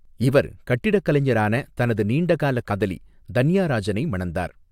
இவர் கட்டிடக் கலைஞரான தனது நீண்டகால காதலி தன்யா ராஜனை மணந்தார்.